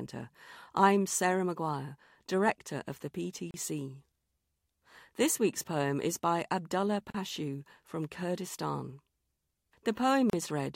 Centre. I'm Sarah Maguire, Director of the PTC. This week's poem is by Abdulla Pashew from Kurdistan. The poem is read